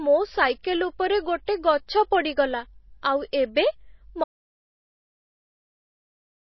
ମୋ' ସାଇକେଲ ଉପରେ ଗୋଟେ ଗଛ ପଡ଼ିଗଲା, ଆଉ ଏବେ